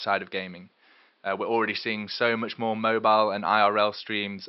outside of gaming. Uh, we're already seeing so much more mobile and IRL streams,